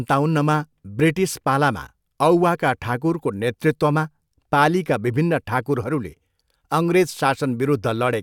सन्ताउन्नमा British पालामा औवाका ठाकुरको नेतृत्वमा पालीका विभिन्न ठाकुरहरूले अङ्ग्रेज शासनविरुद्ध लडेका